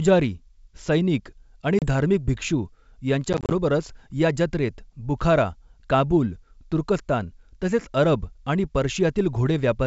पुजारी, सैनिक आणि धार्मिक भिक्षु यांच्याबरोबरच या जत्रेत बुखारा, काबूल, तुर्कस्तान तसेच अरब आणि पर्शियातील घोडे व्यापारी